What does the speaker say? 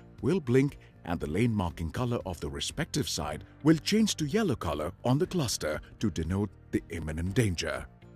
will blink and the lane marking color of the respective side will change to yellow color on the cluster to denote the imminent danger.